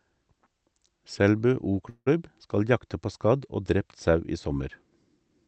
Selbu o-klubb skal jakte på skadd og drept sau i sommer.